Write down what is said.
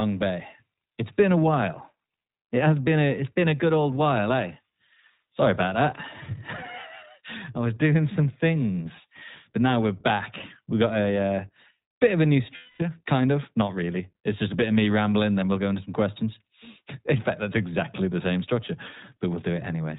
Bay. It's been a while. It has been a. It's been a good old while, eh? Sorry about that. I was doing some things. But now we're back. We got a uh, bit of a new structure, kind of. Not really. It's just a bit of me rambling, then we'll go into some questions. In fact, that's exactly the same structure, but we'll do it anyway.